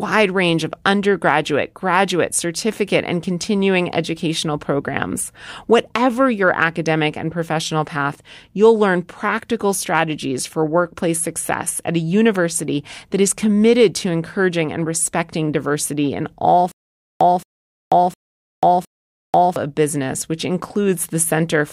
wide range of undergraduate, graduate, certificate, and continuing educational programs. Whatever your academic and professional path, you'll learn practical strategies for workplace success at a university that is committed to encouraging and respecting diversity in all of Business, which includes the Center